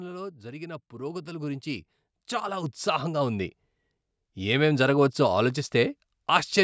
జరిగిన పురోగతుల గురించి చాలా ఉత్సాహంగా ఉంది! ఏమేం జరగ వచ్చో ఆలోచిస్తే ఆశ్చర్యంగా